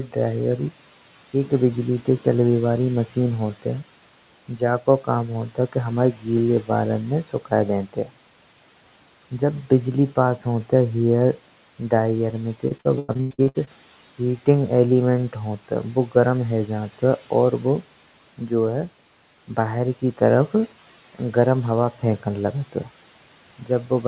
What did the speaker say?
ड्रायर एक बिजली ते चलवे बारी मशीन होतये। जाको काम होतये के हमारे गिले बारन ने सुखाये देतेये, जब बिजली पास होतये हेयर ड्रायर में ते तो वामे एक हीटिंग एलिमेंट होतये तो वु गरम है जानतेयो। और वो जो है बाहर की तरफ गरम हवा